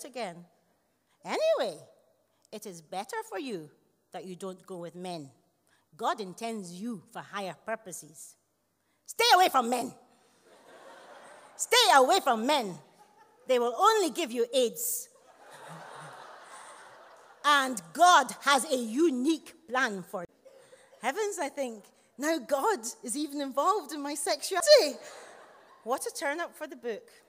again. Anyway, it is better for you that you don't go with men. God intends you for higher purposes. Stay away from men. Stay away from men. They will only give you AIDS. and God has a unique plan for Heavens, I think, now God is even involved in my sexuality. What a turn up for the book.